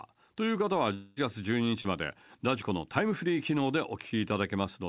という方は11月12日までラジコのタイムフリー機能でお聞きいただけますの